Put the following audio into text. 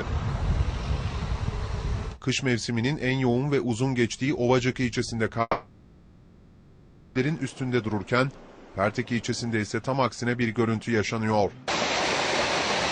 Kış mevsiminin en yoğun ve uzun geçtiği Ovacık ilçesinde kar evlerin üstünde dururken Pertek ilçesinde ise tam aksine bir görüntü yaşanıyor.